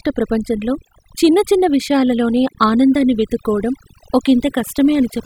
ప్రపంచంలో చిన్న చిన్న విషయాలలోనే ఆనందాన్ని వెతుక్కోవడం ఒకింత కష్టమే అని